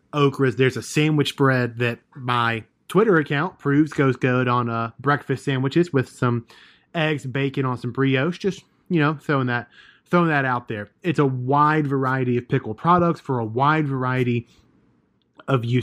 okras. There's a sandwich bread that my Twitter account proves goes good on uh, breakfast sandwiches with some eggs, bacon on some brioche. Just, you know, throwing that throwing that out there. It's a wide variety of pickle products for a wide variety of